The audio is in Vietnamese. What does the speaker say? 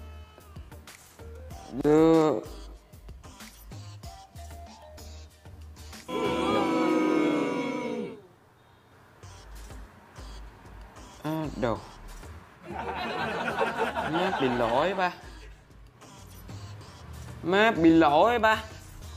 được à, đầu Map bị lỗi ba Map bị lỗi ba